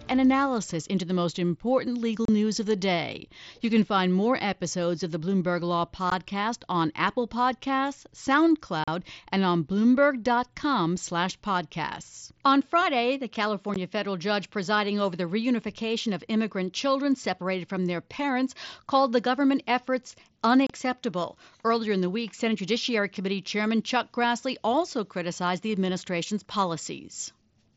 and analysis into the most important legal news of the day. You can find more episodes of the Bloomberg Law Podcast on Apple Podcasts, SoundCloud, and on bloomberg.com/podcasts. On Friday, the California federal judge presiding over the reunification of immigrant children separated from their parents called the government efforts unacceptable. Earlier in the week, Senate Judiciary Committee Chairman Chuck Grassley also criticized the administration's policies.